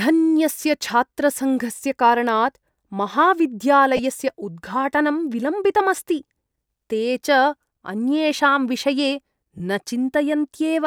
अधन्यस्य छात्रसङ्घस्य कारणात् महाविद्यालयस्य उद्घाटनं विलम्बितम् अस्ति, ते च अन्येषां विषये न चिन्तयन्त्येव।